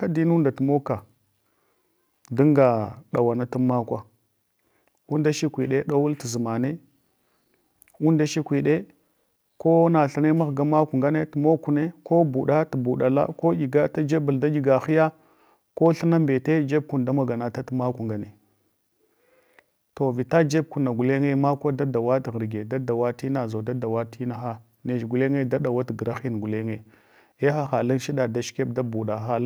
kada inunda tumogka, dunga ɗawantan makwa, gunda shakwiɗe ɗowid tuʒumane, unda shakwiɗe ko na thine mahgan makungane tu mog kune, ko buɗa tu ɓuɗala, ka ɗyiga ta jebl taɗyiga hiya, ko thuna mbete tu jeb kun damaganata tu maku ngine to vita jeb kunna gulenye makwe da dawaf ghirge, dadawat inaʒo da dawatinaka anch gulenye da ɗauwat grahin gulenye, ei hahaɗ kan shuɗaɗ dashukeb da buɗa haha